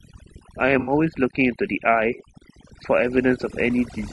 I am always looking into the eye for evidence of any disease